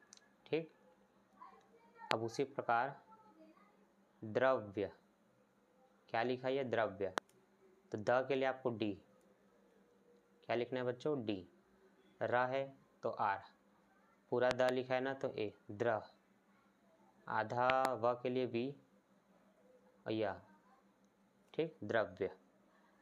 ठीक अब उसी प्रकार द्रव्य क्या लिखा है द्रव्य तो द के लिए आपको डी क्या लिखना है बच्चों डी रा है तो आर पूरा द लिखा है ना तो ए द्र आधा व के लिए बी या ठीक द्रव्य